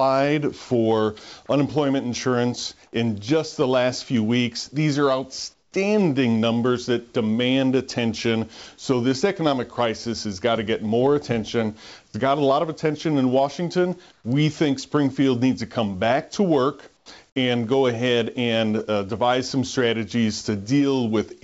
applied for unemployment insurance in just the last few weeks. These are outstanding outstanding numbers that demand attention. So this economic crisis has got to get more attention. It's got a lot of attention in Washington. We think Springfield needs to come back to work and go ahead and uh, devise some strategies to deal with